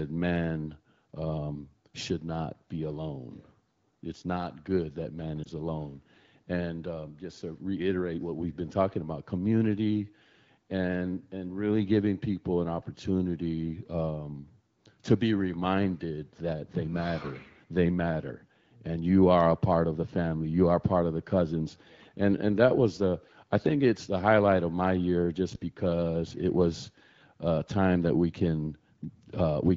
man um, should not be alone. It's not good that man is alone and um, just to reiterate what we've been talking about community and and really giving people an opportunity um, to be reminded that they matter they matter and you are a part of the family you are part of the cousins and and that was the i think it's the highlight of my year just because it was a time that we can uh, we